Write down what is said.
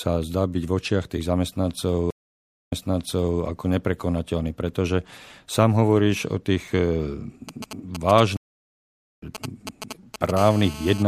sa zdá byť v očiach tých zamestnancov ako neprekonateľný, pretože sám hovoríš o tých e, vážnych právnych